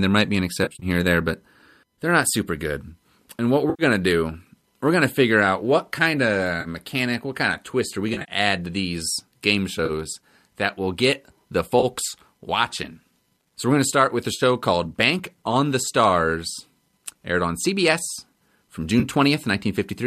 there might be an exception here or there, but they're not super good. And what we're gonna do, we're gonna figure out what kind of mechanic, what kind of twist are we gonna add to these game shows that will get the folks watching. So we're going to start with a show called Bank on the Stars, aired on CBS from June 20th, 1953